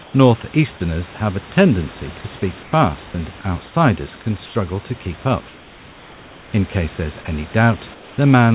Northeasterners have a tendency to speak fast, and outsiders can struggle to keep up. In case there's any doubt, the man